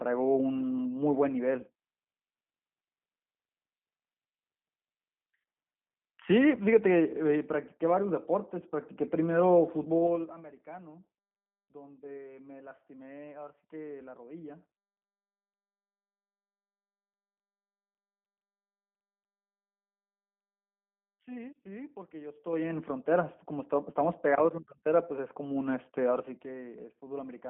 traigo un muy buen nivel. Sí, fíjate que eh, practiqué varios deportes, practiqué primero fútbol americano, donde me lastimé ahora sí que la rodilla. Sí, sí, porque yo estoy en fronteras, como esta- estamos pegados en frontera, pues es común este, ahora sí que el fútbol americano